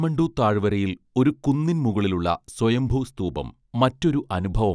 താഴ്‌വരയിൽ ഒരു കുന്നിൻമുകളിലുള്ള സ്വയംഭൂ സ്തൂപം മറ്റൊരു അനുഭവമാണ്